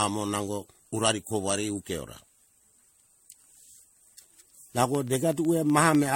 amo nango purari kouari ukeora nango digadue maha me